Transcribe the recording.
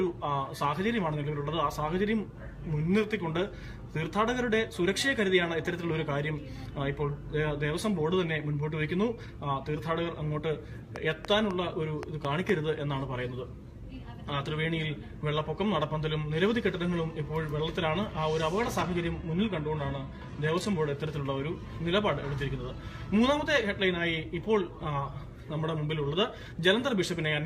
ഒരു സാഹചര്യമാണ് നിലവിലുള്ളത് ആ സാഹചര്യം മുൻനിർത്തിക്കൊണ്ട് തീർത്ഥാടകരുടെ സുരക്ഷയെ കരുതിയാണ് ഇത്തരത്തിലുള്ള ഒരു കാര്യം ഇപ്പോൾ ദേവസ്വം ബോർഡ് തന്നെ മുൻപോട്ട് വയ്ക്കുന്നു തീർത്ഥാടകർ അങ്ങോട്ട് എത്താനുള്ള ഒരു ഇത് കാണിക്കരുത് എന്നാണ് പറയുന്നത് ത്രിവേണിയിൽ വെള്ളപ്പൊക്കം നടപ്പന്തലും നിരവധി കെട്ടിടങ്ങളും ഇപ്പോൾ വെള്ളത്തിലാണ് ആ ഒരു അപകട സാഹചര്യം മുന്നിൽ കണ്ടുകൊണ്ടാണ് ദേവസ്വം ബോർഡ് ഇത്തരത്തിലുള്ള ഒരു നിലപാട് എടുത്തിരിക്കുന്നത് മൂന്നാമത്തെ ഹെഡ്ലൈനായി ഇപ്പോൾ നമ്മുടെ മുമ്പിലുള്ളത് ജലന്ധർ ബിഷപ്പിനെ